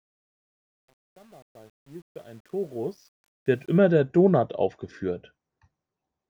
Als Standardbeispiel für einen Torus wird immer der Donut aufgeführt.